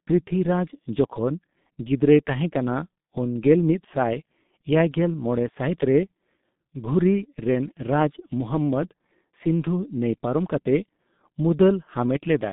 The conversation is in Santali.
ᱯᱨᱤᱛᱷᱤᱨᱟᱡᱽ ᱡᱚᱠᱷᱚᱱ ᱜᱤᱫᱽᱨᱟᱹᱭ ᱛᱟᱸᱦᱮ ᱠᱟᱱᱟ᱾ ᱩᱱ ᱜᱮᱞ ᱢᱤᱛ ᱥᱟᱭ ᱮᱭᱟᱭᱜᱮᱞ ᱢᱚᱲᱮ ᱥᱟᱹᱦᱤᱛᱨᱮ ᱜᱷᱩᱨᱤ ᱨᱮᱱ ᱨᱟᱡᱽ ᱢᱩᱦᱚᱢᱢᱫ ᱥᱤᱱᱫᱷᱩ ᱱᱟᱹᱭ ᱯᱟᱨᱚᱢ ᱠᱟᱛᱮ ᱢᱩᱞᱫᱟᱞ ᱦᱟᱢᱮᱴ ᱞᱮᱫᱟᱭ